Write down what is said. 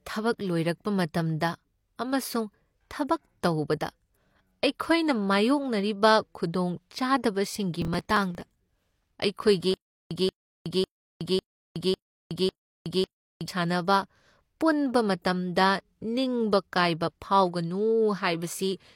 ꯊꯕꯛ ꯂꯣꯏꯔꯛꯄ ꯃꯇꯝꯗ ꯑꯃꯁꯨꯡ ꯊꯕꯛ ꯇꯧꯕꯗ ꯑꯩꯈꯣꯏꯅ ꯃꯥꯌꯣꯛꯅꯔꯤꯕ ꯈꯨꯗꯣꯡꯆꯥꯗꯕꯁꯤꯡꯒꯤ ꯃꯇꯥꯡꯗ ꯑꯩꯈꯣꯏꯒꯤ ꯁꯥꯅꯕ ꯄꯨꯟꯕ ꯃꯇꯝꯗ ꯅꯤꯡꯕ ꯀꯥꯏꯕ ꯐꯥꯎꯒꯅꯨ ꯍꯥꯏꯕꯁꯤ